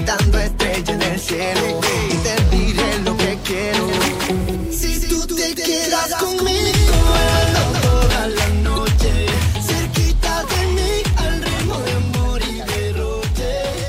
pintando estrella en el cielo. Y te diré lo que quiero. Si tú te quedas conmigo.